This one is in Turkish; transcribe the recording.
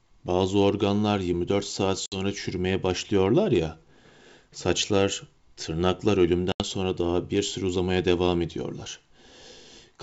Bazı organlar 24 saat sonra çürümeye başlıyorlar ya. Saçlar, tırnaklar ölümden sonra daha bir sürü uzamaya devam ediyorlar.